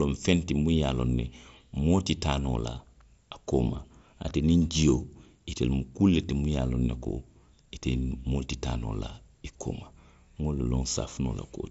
loŋ feŋ ti muŋ ye a loŋ ne ko moo ti taa noo la a koo ma. Ate niŋ jio, itelu mu kuu lelu ti muŋ ye a loŋ ne ko, ite, moo ti taa noo la i kooma. Nŋa wo le loŋ saafinoo la kuo